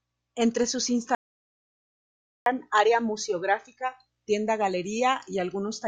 Entre sus instalaciones encuentran área museográfica, tienda galería y algunos